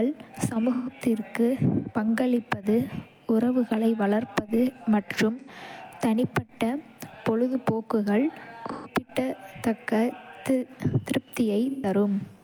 சமூகத்திற்குப் பங்களிப்பது, உறவுகளை வளர்ப்பது மற்றும் தனிப்பட்ட பொழுதுபோக்குகள் குறிப்பிடத்தக்க திருப்தியைத் தரும்.